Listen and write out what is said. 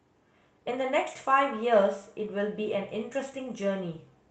in the next five years it will be an interesting journey